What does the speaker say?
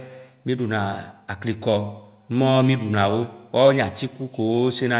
mì ɖuna aklikɔ ŋmɔwo mì ɖuna wo, woawoe nye atiku kewo tsena